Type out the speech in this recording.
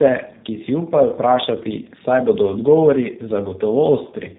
ki si upajo vprašati, saj bodo odgovori zagotovo ostri.